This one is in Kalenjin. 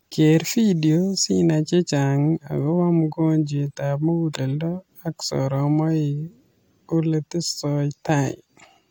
Keer video si nai chechang agobaa mongojwent ab mugulledo ak soromaik oletesataito